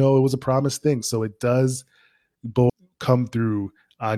know, it was a promised thing, so it does bode come through on